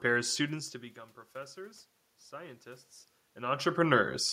prepares students to become professors, scientists, and entrepreneurs.